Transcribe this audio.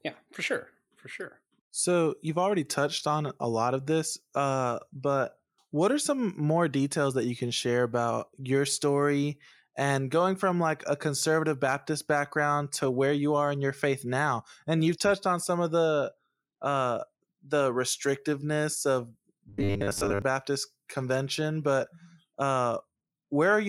yeah, for sure. For sure. So you've already touched on a lot of this, uh, but what are some more details that you can share about your story and going from like a conservative Baptist background to where you are in your faith now. And you've touched on some of the uh, the restrictiveness of being in a Southern Baptist convention, but mm-hmm. uh, where are you